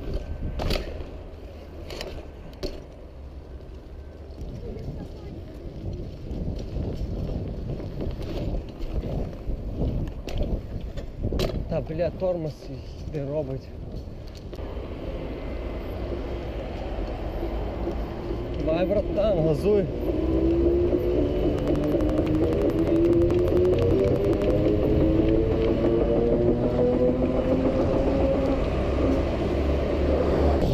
бля, тормоз йде робить. Давай, братан, газуй.